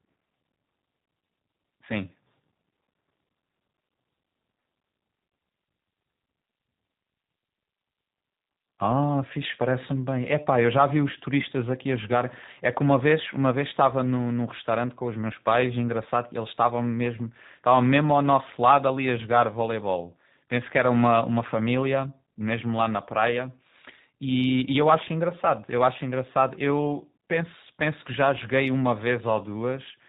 Sim. Ah, fixe, parece-me bem. Epá, eu já vi os turistas aqui a jogar. É que uma vez, uma vez estava no, num restaurante com os meus pais, e engraçado, eles estavam mesmo, estavam mesmo ao nosso lado ali a jogar voleibol. Penso que era uma, uma família, mesmo lá na praia. E, e eu acho engraçado, eu acho engraçado. Eu penso, penso que já joguei uma vez ou duas,